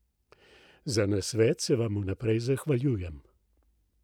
Za nasvet se vam vnaprej zahvaljujem!